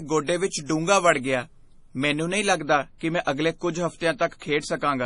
ਗੋਡੇ ਵਿੱਚ ਡੂੰਘਾ ਵੜ ਗਿਆ, ਮੈਨੂੰ ਨਹੀਂ ਲੱਗਦਾ ਕਿ ਮੈਂ ਅਗਲੇ ਕੁੱਝ ਹਫ਼ਤਿਆਂ ਤੱਕ ਖੇਡ ਸਕਾਂਗਾ।